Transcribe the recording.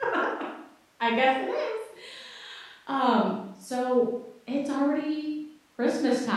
I guess it is. Um, so it's already Christmas